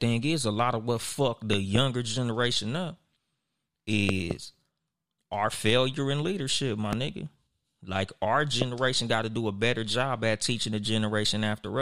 thing is, a lot of what fuck the younger generation up is our failure in leadership, my nigga. Like our generation got to do a better job at teaching the generation after